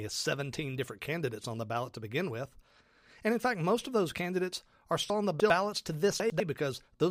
as 17 different candidates on the ballot to begin with. And in fact, most of those candidates are still on the ballots to this day because those